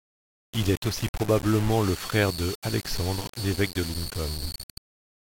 Il est aussi probablement le frère de Alexandre, l'évêque de Lincoln.